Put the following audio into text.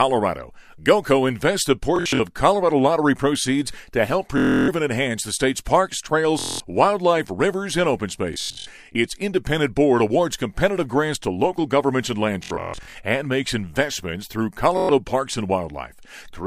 Colorado, GOCO invests a portion of Colorado lottery proceeds to help preserve and enhance the state's parks, trails, wildlife, rivers, and open spaces. Its independent board awards competitive grants to local governments and land trusts and makes investments through Colorado Parks and Wildlife.